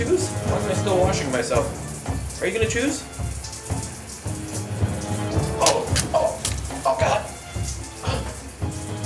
choose? Why am I still washing myself? Are you gonna choose?